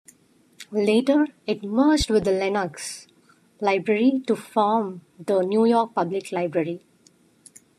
Later it merged with the Lenox Library to form the New York Public Library.